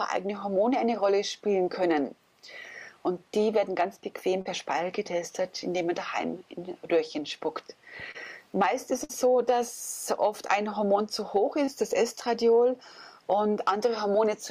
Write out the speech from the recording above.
körpereigene Hormone eine Rolle spielen können. Und die werden ganz bequem per Spiral getestet, indem man daheim in Röhrchen spuckt. Meist ist es so, dass oft ein Hormon zu hoch ist, das Estradiol, und andere Hormone zu